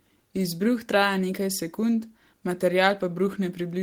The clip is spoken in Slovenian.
Izbruh traja nekaj sekund, material pa bruhne